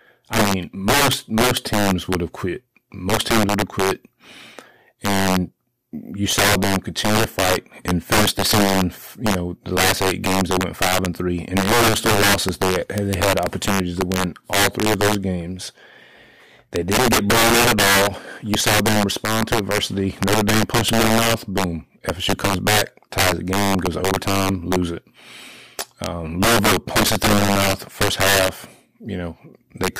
I mean most most teams would have quit most teams would have quit. And you saw them continue to fight and finish the season. You know, the last eight games they went five and three, and in those three losses, they had, they had opportunities to win all three of those games. They didn't get blown out at all. You saw them respond to adversity. Notre Dame punched them in the mouth. Boom. FSU comes back, ties the game, goes overtime, lose it. Um, Louisville punches them in the mouth first half. You know, they